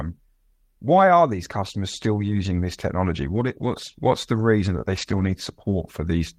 Why are these customers still using this technology? What it, what's what's the reason that they still need support for these